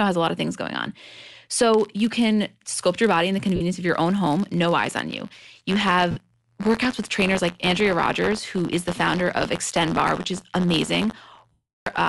has a lot of things going on. So you can sculpt your body in the convenience of your own home, no eyes on you. You have workouts with trainers like Andrea Rogers, who is the founder of Xtend Barre, which is amazing, uh,